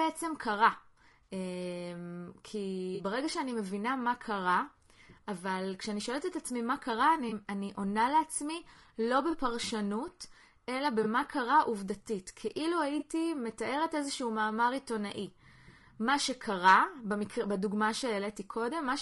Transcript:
בעצם קרה? אמ, כי ברגע שאני מבינה מה קרה, אבל כשאני שואלת את עצמי מה קרה, אני, אני עונה לעצמי לא בפרשנות, אלא במה קרה עובדתית. כאילו הייתי מתארת איזשהו מאמר עיתונאי. מה שקרה, במקרה, בדוגמה שהעליתי קודם, מה